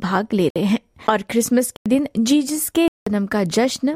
भाग ले रहे हैं और क्रिसमस दिन जीजस के जन्म का जश्न